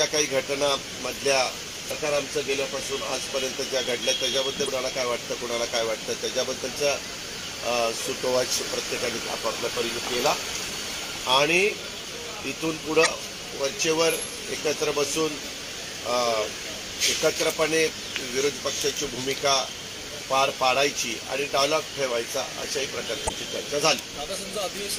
काही घटनामधल्या सरकार आमचं गेल्यापासून आजपर्यंत ज्या घडल्या त्याच्याबद्दल कुणाला काय वाटतं कुणाला काय वाटतं त्याच्याबद्दलचा सुतोवाच प्रत्येकाने आपापल्या परीने केला आणि इथून पुढं वरचेवर एकत्र बसून एकत्रपणे विरोधी पक्षाची भूमिका पार पाडायची आणि डायलॉग ठेवायचा अशाही प्रकारची आमची चर्चा झाली